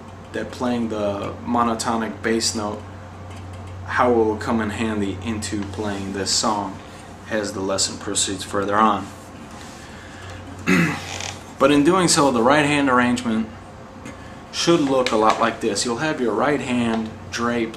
that playing the monotonic bass note, how it will come in handy into playing this song as the lesson proceeds further on. but in doing so, the right hand arrangement should look a lot like this. You'll have your right hand draped